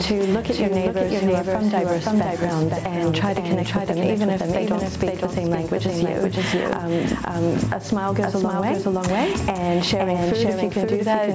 to look at your neighbours who are from diverse backgrounds and try to connect with them, even if they don't speak the same language as you. Um, a smile goes a long way and sharing food, if you can